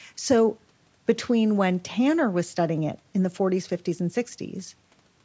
So, between when Tanner was studying it in the 40s, 50s, and 60s,